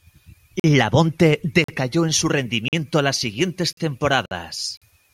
Labonte decayó en su rendimiento las siguientes temporadas.